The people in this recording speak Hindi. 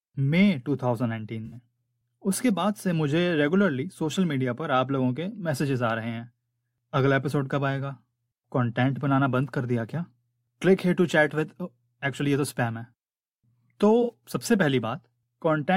मई 2019 उसके बाद से मुझे रेगुलरली सोशल मीडिया पर आप लोगों के मैसेजेस आ रहे हैं अगला एपिसोड कब आएगा कंटेंट बनाना बंद कर दिया क्या click here to chat with actually ये तो स्पैम है तो सबसे पहली बात कंटेंट